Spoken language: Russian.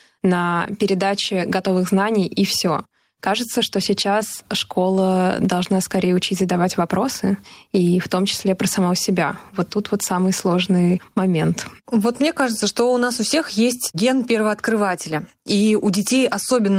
на передаче готовых знаний и все. Кажется, что сейчас школа должна скорее учить задавать вопросы, и в том числе про самого себя. Вот тут вот самый сложный момент. Вот мне кажется, что у нас у всех есть ген первооткрывателя, и у детей особенно